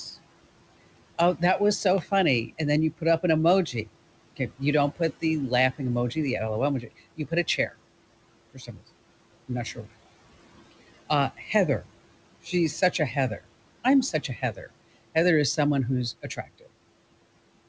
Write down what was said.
oh, that was so funny. And then you put up an emoji. Okay, you don't put the laughing emoji, the LOL emoji. You put a chair for some reason. I'm not sure why. Uh, Heather, she's such a Heather. I'm such a Heather. Heather is someone who's attractive.